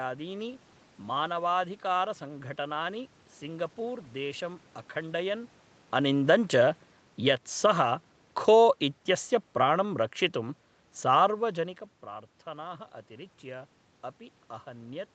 इत्यादीनि मानवाधिकारसङ्घटनानि सिङ्गपूर् देशम् अखण्डयन्‌, अनिन्दन् च यत् सः खो इत्यस्य प्राणं रक्षितुं सार्वजनिकप्रार्थनाः अतिरिच्य अपि अहन्यत्